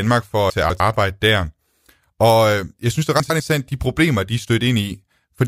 Danmark for at tage arbejde der. Og øh, jeg synes, det er ret interessant, de problemer, de stødte ind i,